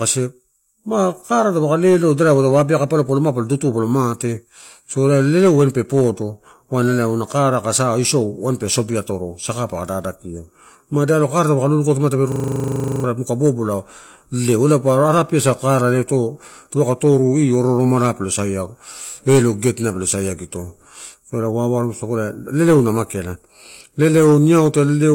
kasi, ma kara taupaka leleu driver. Taupa abeaka palopalo madipolo dutuo mapalo mate. So, wain leleu elape podo wain elai auna kara aka sa, isou wain pea sobi atoro, saka pa dadakio. Ma da alo kara taupaka lulukauto matape mukada muka bobo leleu. Pa arapiasa kara ito tadika toru kara itoi oro oromalai pelo saia elo gegetinai pe saiagito. So ela wawareo sagu leleu na mageala. Leleu, niau ta leleuo,